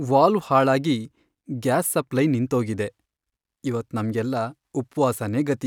Valve ಹಾಳಾಗಿ gas supply ನಿಂತೋಗಿದೆ, ಇವತ್ ನಮ್ಗೆಲ್ಲ ಉಪ್ವಾಸನೇ ಗತಿ.